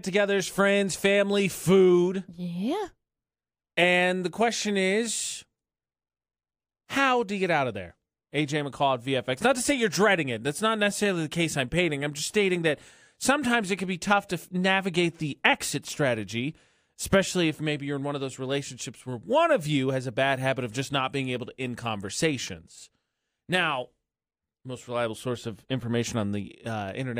togethers, friends, family, food. Yeah. And the question is how do you get out of there? AJ McCall at VFX. Not to say you're dreading it, that's not necessarily the case I'm painting. I'm just stating that sometimes it can be tough to f- navigate the exit strategy, especially if maybe you're in one of those relationships where one of you has a bad habit of just not being able to end conversations. Now, most reliable source of information on the uh, internet